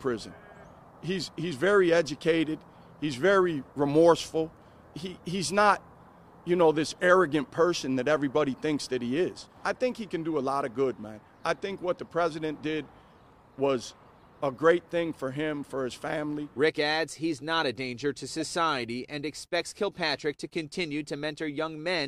prison. He's, he's very educated. He's very remorseful. He, he's not you know, this arrogant person that everybody thinks that he is. I think he can do a lot of good, man. I think what the president did was a great thing for him, for his family. Rick adds he's not a danger to society and expects Kilpatrick to continue to mentor young men